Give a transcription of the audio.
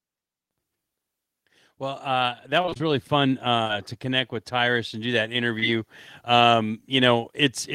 Well, uh, that was really fun uh, to connect with Tyrus and do that interview. Um, you know, it's